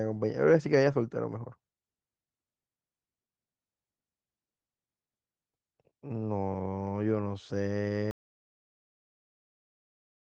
acompañar. Pero sí que haya soltero mejor. No, yo no sé. Eso